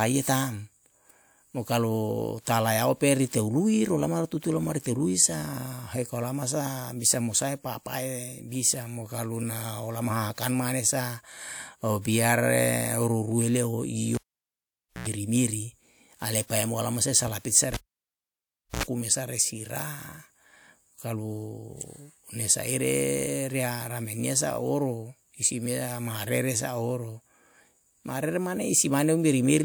laie ta'm mo kalu talayao peri tehului rolama u tutui olama ri terui sa heka olama sa bisa mosae papae bisa mo kalu na olama hakan mane sa o biare ururue le'e hoiyo oemiri miri alepae mo olama sae salapiti sae suruku mesa re sira kalu ne sa ire ria ra menia sa oro, i si miya marere sa oro, marere mane i si mane u miri miri